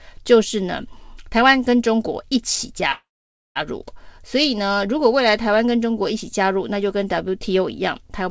就是呢，台湾跟中国一起加入。所以呢，如果未来台湾跟中国一起加入，那就跟 WTO 一样，台